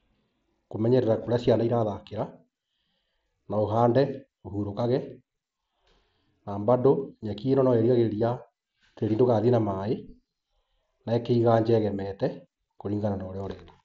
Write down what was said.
kũmenyerera kũrĩa ciana irathakĩra, na ũhande ũhurũkage na bado nyeki ĩno no ĩrigagĩrĩria tĩri ndũgathiĩ na maĩ, na ĩkaiga nja ĩgemete kũrĩngana na ũrĩa ũrenda.